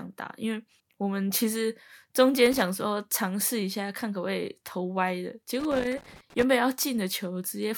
样打，因为我们其实中间想说尝试一下看可不可以投歪的，结果嘞，原本要进的球直接